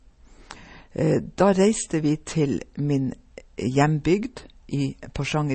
Da reiste vi til min hjembygd i Porsanger